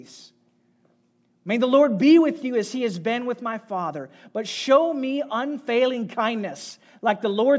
peace. May the Lord be with you as he has been with my father, but show me unfailing kindness, like the Lord's